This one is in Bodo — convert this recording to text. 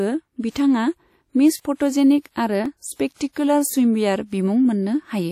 बिथाङा मिस फट'जेनिक आरो स्पेक्टेकुलार स्विमवियार बिमुं मोननो हायो।